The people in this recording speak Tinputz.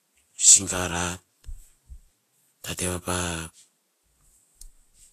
sigar hat. Tate vapa